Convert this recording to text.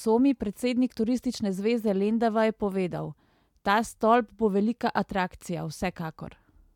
Somi, predsednik Turistične zveze Lendava, je povedal: "Ta stolp bo velika atrakcija, vsekakor.